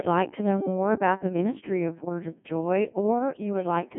like to know more about the ministry of Word of Joy or you would like to